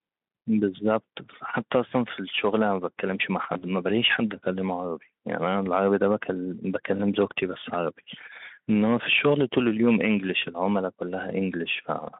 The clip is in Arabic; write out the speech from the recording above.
بالظبط حتى اصلا في الشغل انا ما بتكلمش مع حد ما بلاقيش حد اكلمه عربي يعني انا العربي ده بكل... بكلم زوجتي بس عربي انما في الشغل طول اليوم انجليش العملاء كلها انجليش ف...